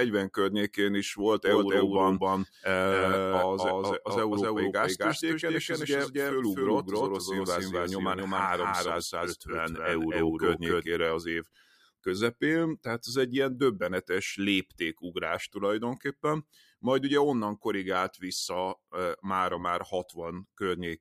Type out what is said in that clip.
környékén is volt euróban az, az európai gáztösdéken, és ez ugye fölugrott az orosz invázió nyomán 350 euró környékére az év közepén, tehát ez egy ilyen döbbenetes léptékugrás tulajdonképpen, majd ugye onnan korrigált vissza mára már 60 környékére,